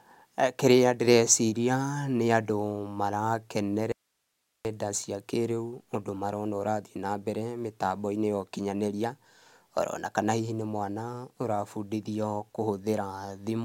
Kĩrĩa ndĩreciria nĩ andũ marakenerera nenda cia kĩĩrĩu, ũndũ marona ũrathiĩ na mbere mĩtambo-inĩ ya ũkinyanĩria oro kana hihi nĩ mwana ũrabundithio kũhũthĩra thimũ